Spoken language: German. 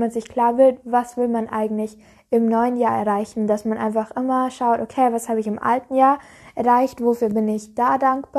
man sich klar wird, was will man eigentlich im neuen Jahr erreichen, dass man einfach immer schaut, okay, was habe ich im alten Jahr erreicht, wofür bin ich da dankbar